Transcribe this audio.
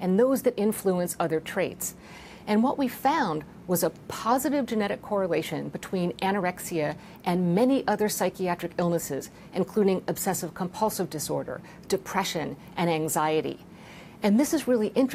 and those that influence other traits. And what we found was a positive genetic correlation between anorexia and many other psychiatric illnesses, including obsessive compulsive disorder, depression, and anxiety. And this is really interesting